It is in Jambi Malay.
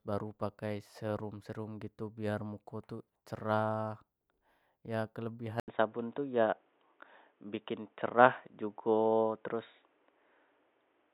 pakai serum- serum gitu biar muko, tu cerah yo kelebihan sabun tu iyo bikin cerah jugo, terus